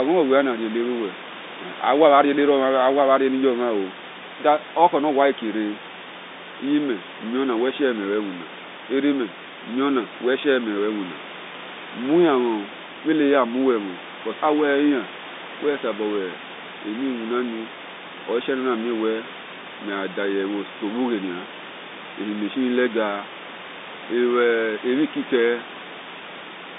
ghowe, uwelkhran narie neruwe uwe airien yomhan, aiwe arieni eronihan iyimen miona uwe ghie men lue iwiren mugan mhon bhe beya nu mu lue mhon cos awe eyiyon uwiyan sabolueni wina ni oleshie mhe gha dagi ebho eso ughenoa ehin machine lega, elue emhin keke